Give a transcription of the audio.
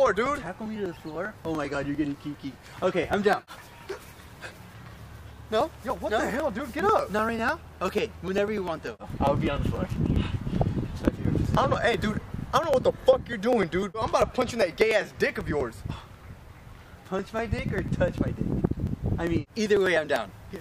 dude. Tackle me to the floor? Oh my god, you're getting kinky. Okay, I'm down. No? Yo, what no? the hell, dude? Get up. Not right now? Okay, whenever you want, though. I'll be on the floor. I don't know. Hey, dude. I don't know what the fuck you're doing, dude. I'm about to punch in that gay-ass dick of yours. Punch my dick or touch my dick? I mean, either way, I'm down.